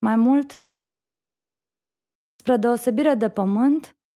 mai mult Spre deosebire de pământ,